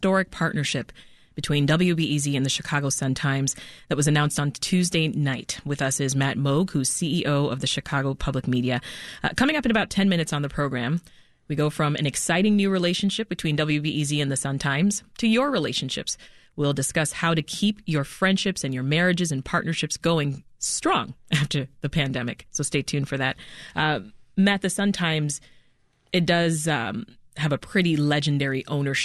historic partnership between WBEZ and the Chicago Sun-Times that was announced on Tuesday night. With us is Matt Moog, who's CEO of the Chicago Public Media. Uh, coming up in about 10 minutes on the program, we go from an exciting new relationship between WBEZ and the Sun-Times to your relationships. We'll discuss how to keep your friendships and your marriages and partnerships going strong after the pandemic. So stay tuned for that. Uh, Matt, the Sun Times, it does um, have a pretty legendary ownership